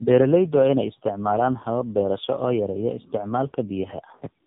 Beeraleyda waa in ay isticmaalaan habab beerasho oo yareeya isticmaalka biyaha.